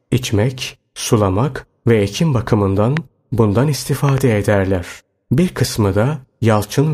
içmek, sulamak ve ekim bakımından bundan istifade ederler. Bir kısmı da yalçın